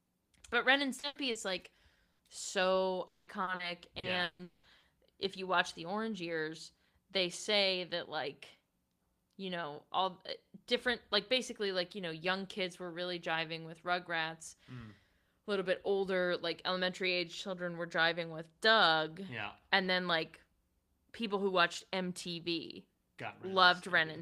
But Ren and Stimpy is like so iconic and yeah. if you watch the Orange Years, they say that like you know, all uh, different, like basically, like, you know, young kids were really driving with Rugrats. Mm. A little bit older, like elementary age children were driving with Doug. Yeah. And then, like, people who watched MTV Got Ren loved Ren and